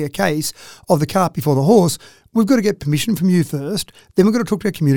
a case of the cart before the horse. We've got to get permission from you first. Then we've got to talk to our community.